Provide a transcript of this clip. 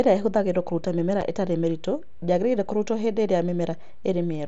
ĩrĩa ĩhũthagĩrũo kũruta mĩmera ĩtarĩ mĩritũ ndĩagĩrĩire kũrutwo hĩndĩ ĩrĩa mĩmera ĩrĩ mĩerũ.